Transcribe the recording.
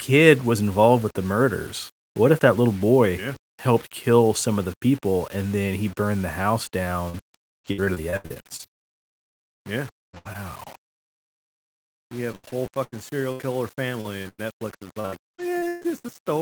kid was involved with the murders? What if that little boy yeah. helped kill some of the people and then he burned the house down to get rid of the evidence? Yeah. Wow. You have a whole fucking serial killer family, and Netflix is like, yeah, it's just a story.